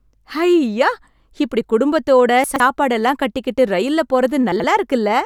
ஹைய்யா... இப்டி குடும்பத்தோட, சாப்பாடெல்லாம் கட்டிக்கிட்டு ரயில்ல போறது நல்லா இருக்குல்ல...